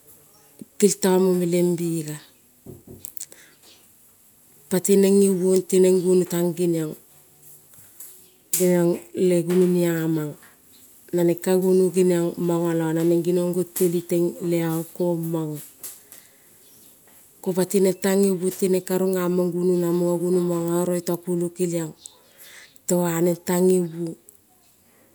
kilto mo meleng bega. Patineng ngeuong tineng guono tang ngeniongea, geniong le gunonies naneng ka guono geniong, mongo lo naneng ginong gong teli teng le ong kong mongo. ko patineng tang nge ong tineng ka ningamong guono namo oro nango ioto kuole keliong toaneng, tang nge uong